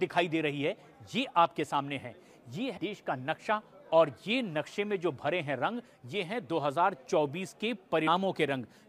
दिखाई दे रही है ये आपके सामने है ये है देश का नक्शा और ये नक्शे में जो भरे हैं रंग ये हैं 2024 के परिणामों के रंग